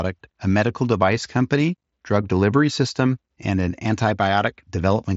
product, a medical device company, drug delivery system, and an antibiotic development